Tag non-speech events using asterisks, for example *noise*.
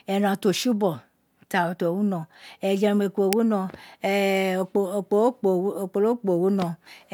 eran ti o tsibogho ti o wi no *unintelligible* wino *hesitation* okporokpo wino